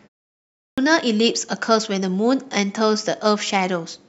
lunar eclipse occurs when the moon enters the earth shadows